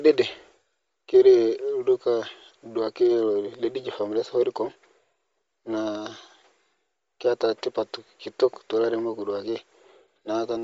kedede kore lduka le DigiFarm le Safaricom naa keata tipat kitok tee lairemok duake tanaa